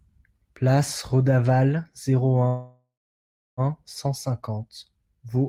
Place Redavalle, zéro un, cent cinquante